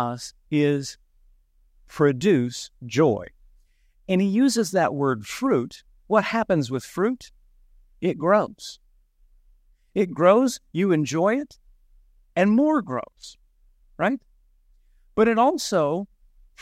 us is produce joy. And He uses that word fruit. What happens with fruit? It grows. It grows, you enjoy it, and more grows, right? But it also,